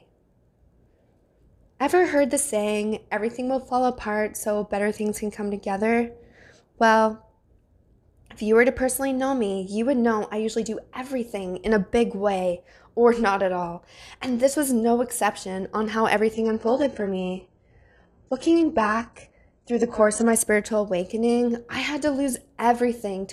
Ever heard the saying, everything will fall apart so better things can come together? Well, if you were to personally know me, you would know I usually do everything in a big way or not at all. And this was no exception on how everything unfolded for me. Looking back through the course of my spiritual awakening, I had to lose everything